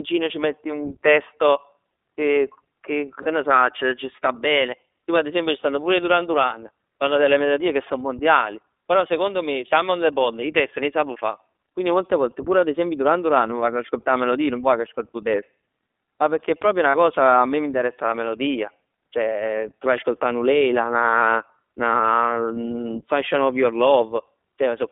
vicino ci metti un testo che che che ne sacc, ci sta bene. Tipo ad esempio ci stanno pure i Duran Duran, fanno delle melodie che sò mondiali. Però secondo me Salmo Le Bon i testi nun 'e sap fà. Quindi molte volte pure ad esempio i Duran Duran m'vag 'a ascoltà 'a melodij, nun m'vag 'a ascoltà 'o test. Ma pecchè è proprio na cosa, a me m' interess 'a melodij. T' vaj 'a ascoltà nu Leyla, 'na 'na Sunshine of Your Love. Ceh sò